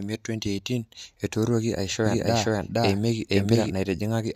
lemiet 2018 eteruaki aisho endaa eimieki empira naitijingaki